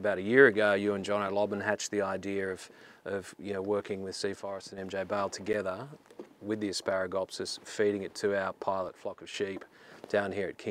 about a year ago, you and John O'Lobin hatched the idea of, of you know, working with Sea Forest and MJ Bale together with the Asparagopsis, feeding it to our pilot flock of sheep down here at